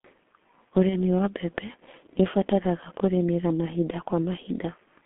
ũrĩmi wa mbembe nĩũbatara kũrĩmĩra mahinda kwa mahinda